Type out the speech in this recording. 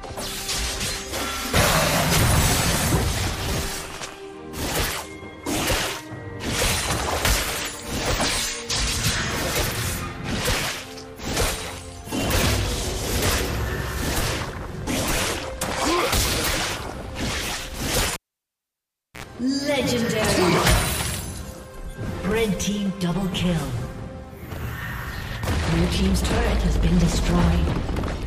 team's turret has been destroyed.